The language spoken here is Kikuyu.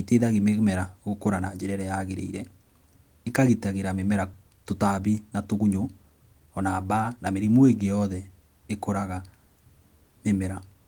nĩiteithagia mĩmera gũkũra na njĩra ĩrĩa yagĩrĩire. ĩkagitĩra mĩmera tũtambi na tũgunyũ ona mbaa na mĩrimũ ĩngĩ yothe ĩkoraga mĩmera.